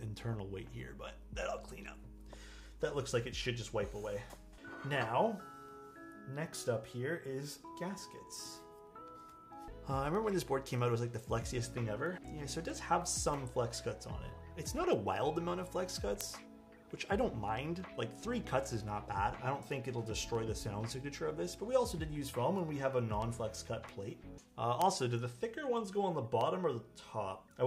internal weight here, but that'll clean up. That looks like it should just wipe away. Now, next up here is gaskets. Uh, I remember when this board came out, it was like the flexiest thing ever. Yeah, so it does have some flex cuts on it. It's not a wild amount of flex cuts, which I don't mind. Like three cuts is not bad. I don't think it'll destroy the sound signature of this, but we also did use foam and we have a non-flex cut plate. Uh, also, do the thicker ones go on the bottom or the top? I